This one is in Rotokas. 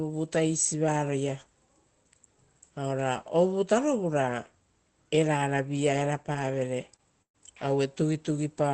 evuvu tais varoaia. Ora ovutarovu ra eraravi-ia erapa vere aue tugitugipaoro